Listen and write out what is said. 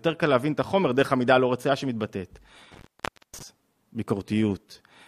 יותר קל להבין את החומר דרך המידה הלא רצויה שמתבטאת. ביקורתיות,